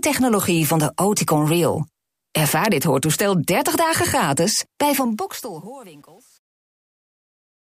technologie van de Oticon Real. Ervaar dit hoortoestel 30 dagen gratis bij Van Bokstel Hoorwinkels of kijk op